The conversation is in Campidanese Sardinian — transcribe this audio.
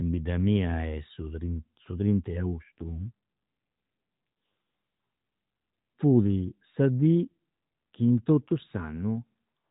in bidda mia est su trint su trinta de austu, fut sa dì chi in totu s'annu